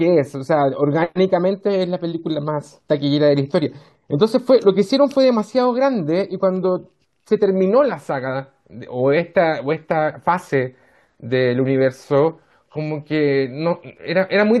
que es, o sea, orgánicamente es la película más taquillera de la historia. Entonces fue, lo que hicieron fue demasiado grande y cuando se terminó la saga de- o esta, o esta fase del universo, como que no, era, era muy